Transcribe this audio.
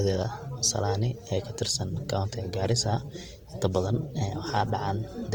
masalani oo katirsan kontiga Garissa inta badan waxa dhacan